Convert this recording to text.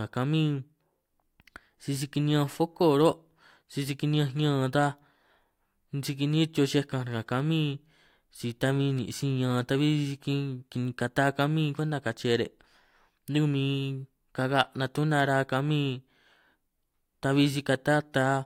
nga kamín sisi kiniñanj foco ro' sisi kini'ñanj ñaan ta, si kiniín' chochej kaanjt nga kamín si ta huin nin' si ñaan ta'hui si kin kin kata kamín kwenta kache ré', nun' min kaka' natuna ra kamín ta'hui si katát ta